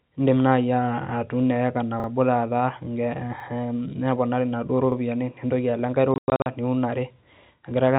indim naji atuno eka naji nabo tata, neponari inaduo ropiani nintoki alo enkae roruata niun are, engira ake